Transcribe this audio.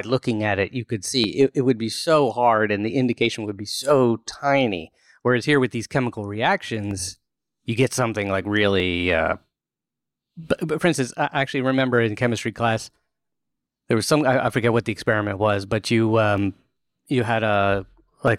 looking at it you could see it, it would be so hard and the indication would be so tiny Whereas here with these chemical reactions, you get something like really. Uh, but, but for instance, I actually remember in chemistry class, there was some I, I forget what the experiment was, but you um, you had a like